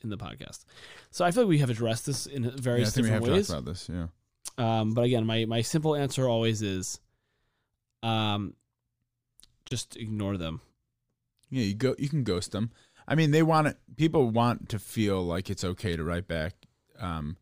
in the podcast. So I feel like we have addressed this in various yeah, different ways. about this, yeah. Um, but again, my my simple answer always is, um, just ignore them. Yeah, you go. You can ghost them. I mean, they want it, people want to feel like it's okay to write back. Um,